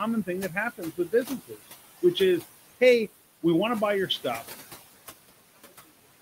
common thing that happens with businesses, which is, Hey, we want to buy your stuff how much is it?